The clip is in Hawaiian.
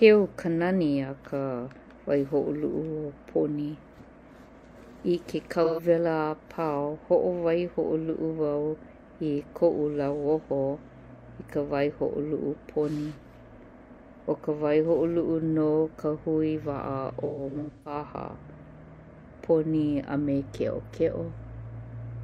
Keu a ka nani ka waihoʻoluʻu o poni. I ke kauwela apau, hoʻowaihoʻoluʻu wau i koʻu lauoho i ka waihoʻoluʻu poni. ʻO ka waihoʻoluʻu no ka hui waʻa o Mākaha, poni a me keʻokeʻo.